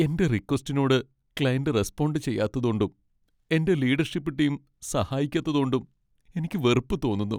എന്റെ റിക്വസ്റ്റിനോട് client respond ചെയ്യാത്തതോണ്ടും, എന്റെ ലീഡർഷിപ്പ് ടീം സഹായിക്കാത്തതോണ്ടും എനിക്ക് വെറുപ്പ് തോന്നുന്നു.